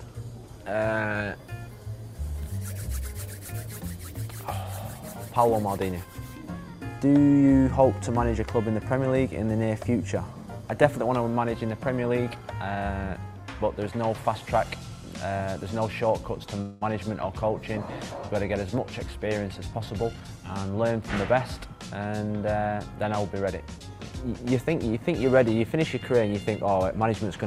Uh, Paolo Maldini. Do you hope to manage a club in the Premier League in the near future? I definitely want to manage in the Premier League, uh, but there's no fast track, uh, there's no shortcuts to management or coaching. you have got to get as much experience as possible and learn from the best, and uh, then I'll be ready you think you think you're ready, you finish your career and you think, oh, management's going